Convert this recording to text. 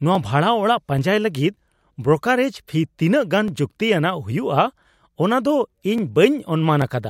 ᱱᱚᱶᱟ ᱵᱷᱟᱲᱟ ᱚᱲᱟᱜ ᱯᱟᱸᱡᱟᱭ ᱞᱟᱹᱜᱤᱫ ᱵᱨᱳᱠᱟᱨᱮᱡ ᱯᱷᱤ ᱛᱤᱱᱟᱹᱜ ᱜᱟᱱ ᱡᱩᱠᱛᱤ ᱟᱱᱟᱜ ᱦᱩᱭᱩᱜᱼᱟ ᱚᱱᱟᱫᱚ ᱤᱧ ᱵᱟᱹᱧ ᱚᱱᱢᱟᱱ ᱟᱠᱟᱫᱟ!